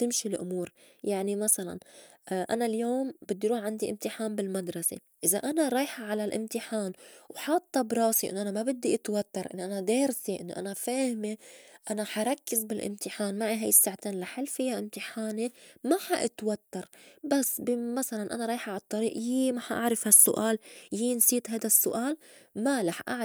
بتمشي الأمور يعني مسلاً أنا اليوم بدّي روح عندي إمتحان بالمدرسة إذا أنا رايحة على الأمتحان وحاطّة براسي إنّو أنا ما بدّي اتوتّر إنّي أنا دارسة إنّي أنا فاهمة أنا حا ركّز بالأمتحان معي هاي السّاعتين لا حل فيا إمتحاني ما حا أتوتّر بس بمسلاً أنا رايحة عالطّريئ يي ما حا أعرف هالسّؤال يي نسيت هيدا السّؤال ما لح